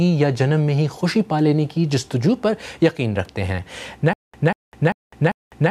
یا جنم میں ہی خوشی پا لینے کی جستجو پر یقین رکھتے ہیں نیشنل